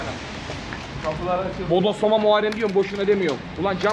Kapılar açıldı. soma Muharrem diyorum boşuna demiyorum. Ulan cam